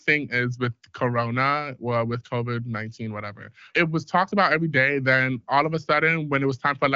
thing is with Corona, well, with COVID 19, whatever, it was talked about every day. Then all of a sudden, when it was time for